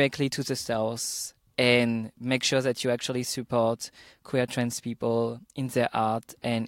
directly to the cells and make sure that you actually support queer trans people in their art and